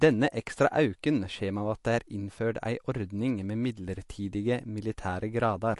Denne ekstra auken kjem av at det er innførd ei ordning med midlertidige militære gradar.